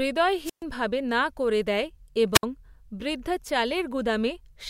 হৃদয়হীনভাবে না করে দেয়, এবং বৃদ্ধা চালের গুদামে